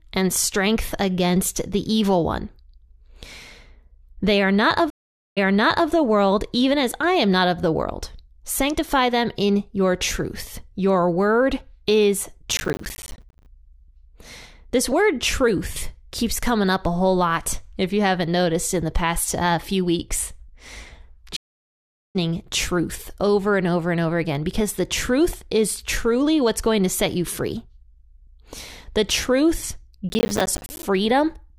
and strength against the evil one. They are not of the world, even as I am not of the world. Sanctify them in your truth. Your word is truth. This word truth keeps coming up a whole lot, if you haven't noticed in the past uh, few weeks. mentioning truth over and over and over again because the truth is truly what's going to set you free. The truth gives us freedom,